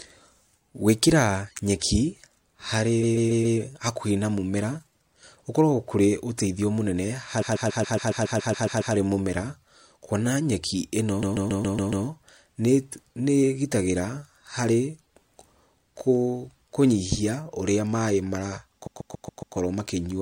Gwĩkĩra nyeki hakuhĩ na mũmera gũkoragwo kũrĩ ũteithio mũnene harĩ mũmera kuona nyeki ĩ no nĩgitagĩra harĩ kũnyihia ũrĩa maaĩ marakorwo makĩnyuo